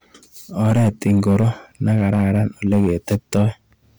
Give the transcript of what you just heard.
Oret ingoro nekararan oleketeptoi.